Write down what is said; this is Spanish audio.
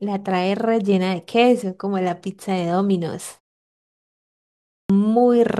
la trae rellena de queso, como la pizza de Domino's. muy